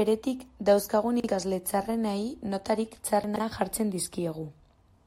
beretik, dauzkagun ikasle txarrenei notarik txarrenak jartzen dizkiegu.